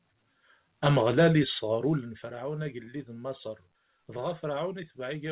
Ameɣlal isɣer ul n Ferɛun, agellid n Maṣer, dɣa Ferɛun itbeɛ